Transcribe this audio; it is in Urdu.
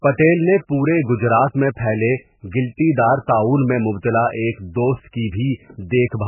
پٹیل نے پورے گجرات میں پھیلے گِلٹی دار طاعُون میں مبتلا ایک دوست کی بھی دیکھ